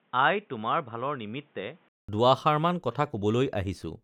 আই তোমাৰ ভালৰ নিমিত্তে দুআষাৰমান কথা কবলৈ আহিছোঁ